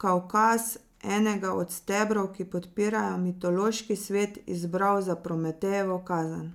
Kavkaz, enega od stebrov, ki podpirajo mitološki svet, izbral za Prometejevo kazen.